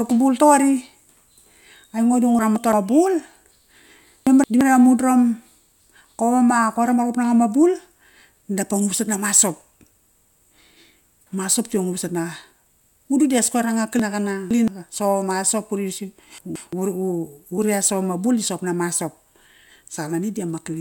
gu bul toqori. Aingo di ngu tor ama bul, di memari amudrom, qop ama, qoir ama ruqup nanga ma bul, dap va ngu vasat nama asop. Ma asop dive ngu vasat naqa. Madu di as koir anga klina qana, soqop ama asop uri yusim, uri asop ama bul di soqop nama asop. Sa qalani di ama